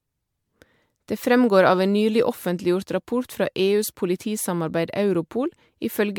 Det fremgår av en nylig offentliggjort rapport fra EUs politisamarbeid Europol, ifølge